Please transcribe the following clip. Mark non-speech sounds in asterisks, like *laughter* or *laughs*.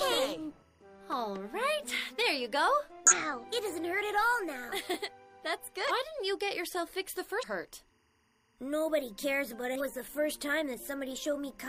okay. All right, there you go. Wow, it doesn't hurt at all now. *laughs* That's why didn't you get yourself fixed the first hurt? Nobody cares about was the first time that somebody showed me